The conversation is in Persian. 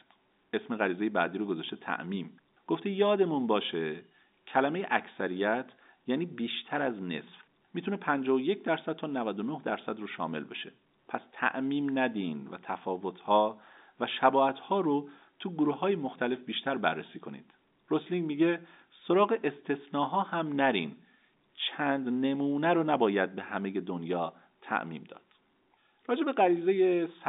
اسم غریزه بعدی رو گذاشته تعمیم گفته یادمون باشه کلمه اکثریت یعنی بیشتر از نصف میتونه 51 درصد تا 99 درصد رو شامل بشه پس تعمیم ندین و تفاوتها و شباعتها رو تو گروه های مختلف بیشتر بررسی کنید روسلینگ میگه سراغ استثناها هم نرین چند نمونه رو نباید به همه دنیا تعمیم داد راجع به غریزه